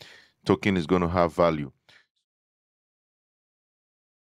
token is going to have value. So if you if you farmed this